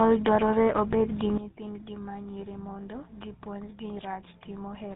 dwarore obed gi nyithindgi ma nyiri mondo gipuonjgi rach timo hera